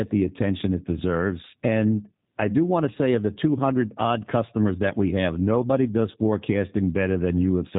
get the attention it deserves. And I do want to say of the 200 odd customers that we have, nobody does forecasting better than you at